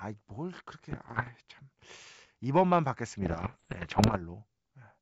아이 뭘 그렇게 아이 참 이번만 받겠습니다. 예, 정말로. 예.